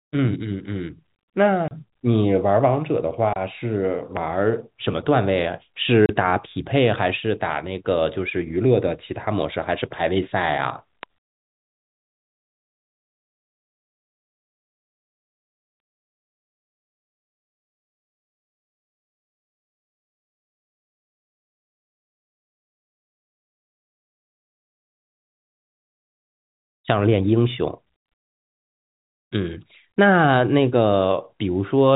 嗯嗯嗯，那你玩儿王者的话是玩儿什么段位啊？是打匹配还是打那个就是娱乐的其他模式，还是排位赛啊？像练英雄？嗯，那那个，比如说